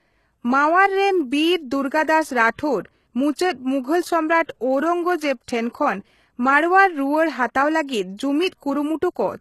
ᱢᱟᱣᱟᱨ ᱨᱮᱱ ᱵᱤᱨ ᱫᱩᱨᱜᱟᱹᱫᱟᱥ ᱨᱟᱴᱷᱳᱨ ᱢᱩᱪᱟᱹᱫ ᱢᱩᱜᱷᱳᱞ ᱥᱚᱢᱨᱟᱴ ᱳᱣᱨᱚᱝᱜᱚᱡᱮᱵᱽ ᱴᱷᱮᱱ ᱠᱷᱚᱱ ᱢᱟᱨᱣᱟᱲ ᱨᱩᱣᱟᱹᱲ ᱦᱟᱛᱟᱣ ᱞᱟᱹᱜᱤᱛ ᱡᱩᱢᱤᱫ ᱠᱩᱨᱩᱢᱩᱴᱩ ᱠᱚ